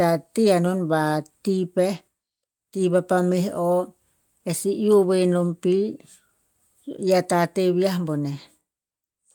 ti anon ba ti peh, ti vapa meh o, e sih iuh ovoe nom pi i a tateh viah boneh.